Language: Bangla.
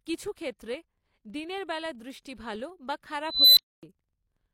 কিছু ক্ষেত্রে, দিনের বেলা দৃষ্টি ভাল বা খারাপ